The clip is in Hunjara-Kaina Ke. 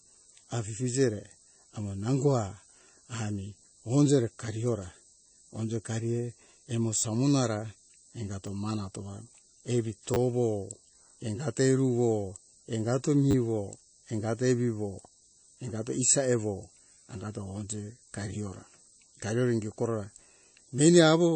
afije re amo nango ha ami onjere kariora onje karie emo samonara ingato mana toa evitovo angate ruo angat tomiwo angat evivo angat isaevo angato onje kari eora kaire ringi korora meni awo